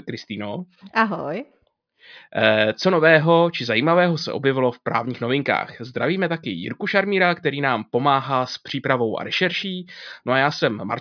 Kristýno. Ahoj. Eh, co nového či zajímavého se objevilo v právních novinkách? Zdravíme taky Jirku Šarmíra, který nám pomáhá s přípravou a rešerší. No a já jsem Martin